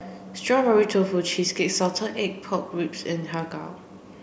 strawberry tofu cheesecake salted egg pork ribs and Har Kow